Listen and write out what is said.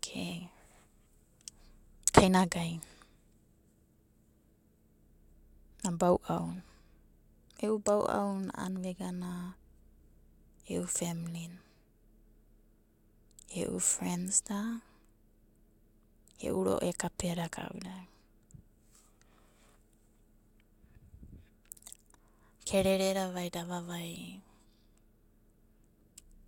Okei kaina gaina, bau'auna. E'u bau'auna a'ana egana e'u femlina, e'u frensda, e'u ro'ekapeada kaudada kerereda vaida avavai